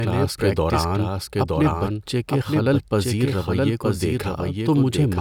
نے practice class کے دوران اپنے بچے کے خلل پذیر رویے کو دیکھا